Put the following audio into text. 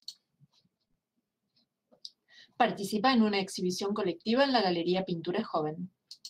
Participa en una exhibición colectiva en la galería Pintura Joven.